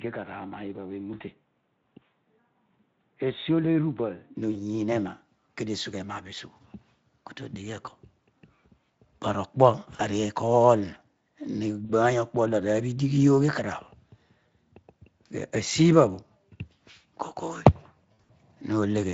dighi kona na bho enute eziolo erubal kutodighi eko narokpo ari kool migboor okpo lo enoog ibha idighiyo ikarab esib abro kooy kooy hole ghe